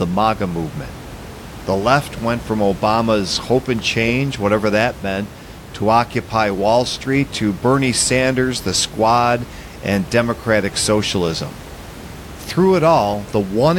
the MAGA movement. The left went from Obama's hope and change, whatever that meant, to Occupy Wall Street to Bernie Sanders, the squad, and democratic socialism through it all, the one